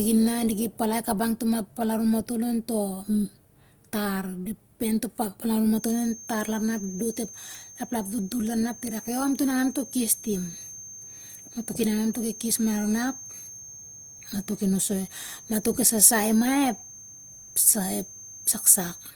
inan diki palai kabang tum apalarun matol onto mm tar, dip pen toh pak palarun matol ontoh tar larna ap didot ep laplap durdur larna ap di rak io amtoh inan amtoh kes tim, mato ki inan ma mato ki kes ma lama ap, mato ki nosoi mato ki sasai ma ep sa ep saksak.